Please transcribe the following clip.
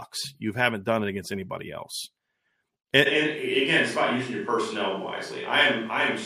sucks. You haven't done it against anybody else. And, and again, it's about using your personnel wisely. I am I am